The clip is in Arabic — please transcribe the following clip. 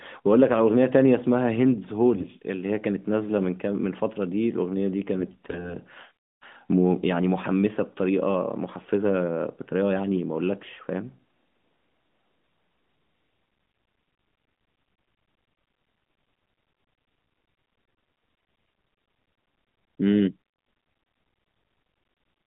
وأقول لك على أغنية تانية اسمها هندز هول اللي هي كانت نازلة من كام من فترة دي الأغنية دي كانت آه، م... يعني محمسة بطريقة محفزة بطريقة يعني ما أقولكش فاهم امم